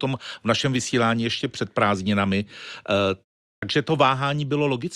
tom v našem vysílání ještě před prázdninami. Eh, takže to váhání bylo logické?